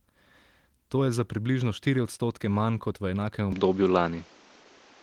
To je za približno štiri odstotke manj kot v enakem obdobju lani.